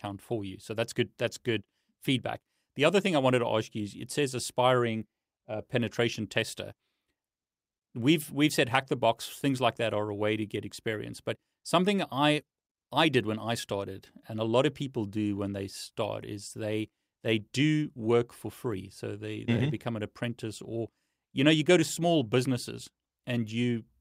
count for you. So that's good. That's good feedback. The other thing I wanted to ask you is it says aspiring uh, penetration tester. We've we've said hack the box things like that are a way to get experience, but something I I did when I started, and a lot of people do when they start, is they they do work for free. So they, they mm-hmm. become an apprentice or, you know, you go to small businesses and you